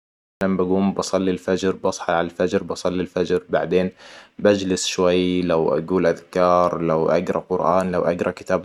مثلاً بقوم بصلي الفجر بصحى عالفجر بصلي الفجر بعدين بجلس شوي لو أقول اذكار لو أقرا قرآن لو أقرا كتاب